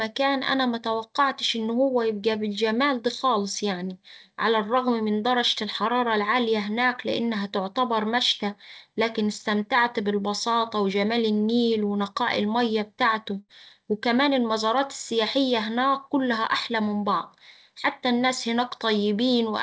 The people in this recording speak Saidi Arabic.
مكان أنا متوقعتش أن هو يبقا بالجمال ده خالص يعني على الرغم من درجة الحرارة العالية هناك لأنها تعتبر مشتى لكن استمتعت بالبساطة وجمال النيل ونقاء الميا بتاعته وكمان المزارات السياحية هناك كلها أحلا من بعض حتى الناس هناك طيبين